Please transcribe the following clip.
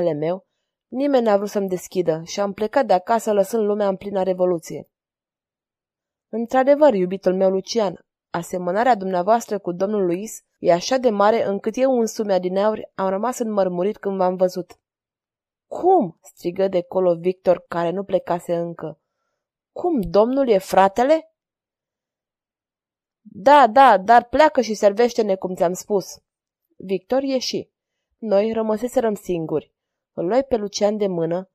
meu, nimeni n-a vrut să-mi deschidă și am plecat de acasă lăsând lumea în plină revoluție. Într-adevăr, iubitul meu Lucian, asemănarea dumneavoastră cu domnul Luis e așa de mare încât eu însumi adineauri am rămas înmărmurit când v-am văzut. Cum?" strigă de colo Victor, care nu plecase încă. Cum, domnul e fratele?" Da, da, dar pleacă și servește-ne cum ți-am spus." Victor ieși. Noi rămăseserăm singuri. Îl luai pe Lucian de mână,